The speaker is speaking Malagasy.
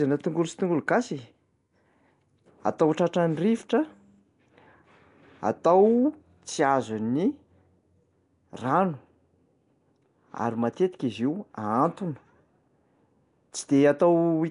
tongolo sy tongolo gasy? Atao tratran'ny rivotra, atao tsy azon'ny rano ary matetika izy io ahantona, tsy de atao